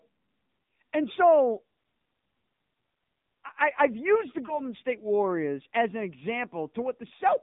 And so I, I've used the Golden State Warriors as an example to what the